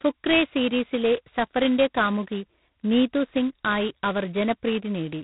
ഫുക്രേ സീരീസിലെ സഫറിന്റെ കാമുകി നീതു സിംഗ് ആയി അവർ ജനപ്രീതി നേടി.